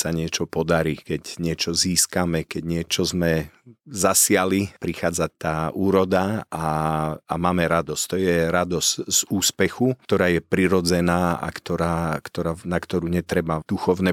sa niečo podarí, keď niečo získame, keď niečo sme zasiali, prichádza tá úroda a, a máme radosť. To je radosť z úspechu, ktorá je prirodzená a ktorá, ktorá, na ktorú netreba duchovné